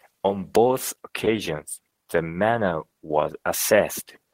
On both occasions the manor was assessed